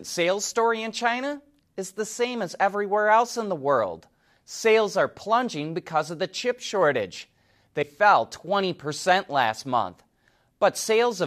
sales story in China is the same as everywhere else in the world. Sales are plunging because of the chip shortage. They fell 20% last month. But sales of